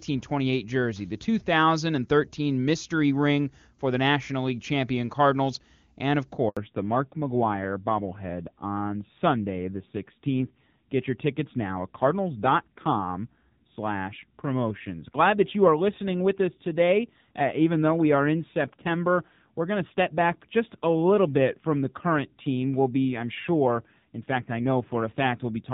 1928 jersey, the 2013 mystery ring for the National League champion Cardinals, and of course the Mark McGwire bobblehead on Sunday the 16th. Get your tickets now at cardinals.com slash promotions. Glad that you are listening with us today. Uh, even though we are in September, we're going to step back just a little bit from the current team. We'll be, I'm sure, in fact, I know for a fact we'll be